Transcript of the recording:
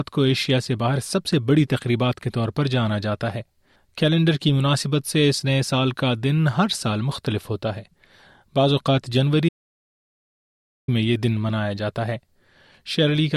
کو ایشیا سے باہر سب سے بڑی تقریبات کے طور پر جانا جاتا ہے کیلنڈر کی مناسبت سے اس نئے سال کا دن ہر سال مختلف ہوتا ہے بعض اوقات جنوری میں یہ دن منایا جاتا ہے شیرلی کا